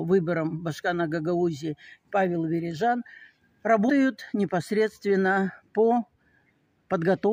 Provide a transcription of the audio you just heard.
выборам Башкана Гагаузии Павел Вережан – работают непосредственно по подготовке